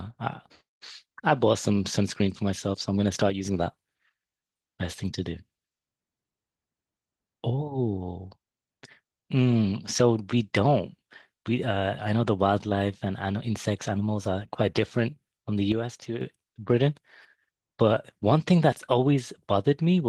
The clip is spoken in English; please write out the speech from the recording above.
I, I bought some sunscreen for myself, so I'm gonna start using that. Best thing to do. Oh, mm, so we don't. We uh, I know the wildlife and ano insects, animals are quite different from the US to Britain. But one thing that's always bothered me